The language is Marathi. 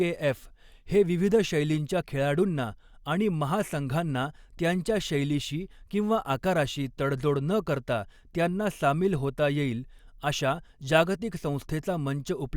हे विविध शैलींच्या खेळाडूंना आणि महासंघांना, त्यांच्या शैलीशी किंवा आकाराशी तडजोड न करता त्यांना सामील होता येईल, अशा जागतिक संस्थेचा मंच